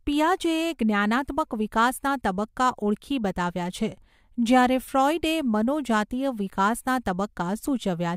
પિયાજેએ જ્ઞાનાત્મક વિકાસના તબકકા ઓળખી બતાવ્યા છે જ્યારે ફ્રોઈડે મનોજાતીય વિકાસના તબકકા સૂચવ્યા